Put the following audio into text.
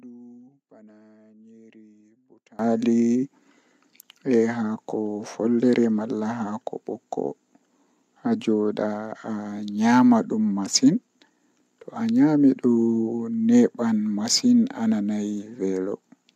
dum be ndiyam laaba masin.